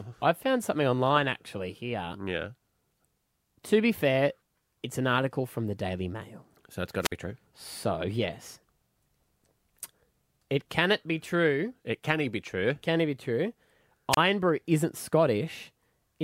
I found something online actually here. Yeah. To be fair, it's an article from the Daily Mail. So it's got be true. So yes, it can it be true? It can it be true? Can it be true? Irn-Bru isn't Scottish,